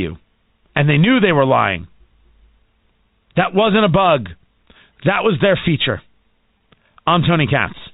you and they knew they were lying. That wasn't a bug. That was their feature. I'm Tony Katz.